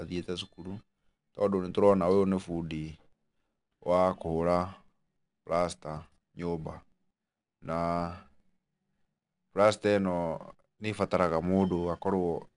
athiĩte cukuru, tondũ nĩ tũrona ũyũ nĩ bundi wa kũhũra plasta nyũmba, na plasta ĩno nĩ ĩbataraga mũndũ akorwo